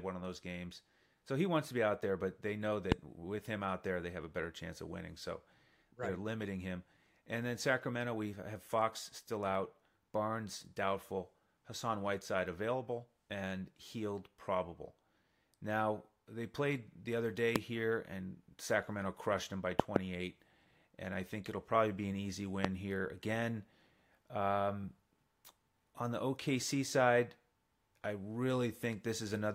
one of those games, so he wants to be out there. But they know that with him out there, they have a better chance of winning. So right. they're limiting him. And then Sacramento, we have Fox still out, Barnes doubtful, Hassan Whiteside available, and Hield probable. Now they played the other day here, and Sacramento crushed them by 28. And I think it'll probably be an easy win here again. Um, on the OKC side, I really think this is another